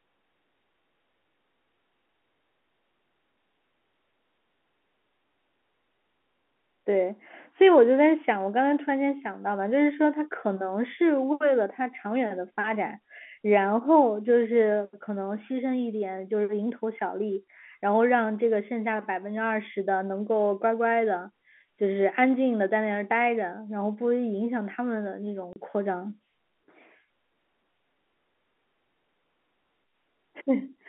对，所以我就在想，我刚才突然间想到吧，就是说他可能是为了他长远的发展，然后就是可能牺牲一点，就是蝇头小利，然后让这个剩下百分之二十的能够乖乖的，就是安静的在那儿待着，然后不影响他们的那种扩张，